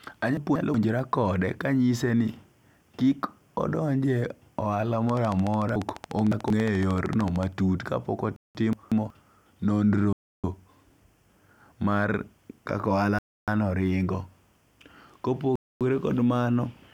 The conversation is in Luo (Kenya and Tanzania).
Anyalo puonjora kode ka anyise ni kik odonje ohala mora mora kok onge'yo yorno matut ka pok otimo nondro mar kaka ohalono ringo', kopogore kod mano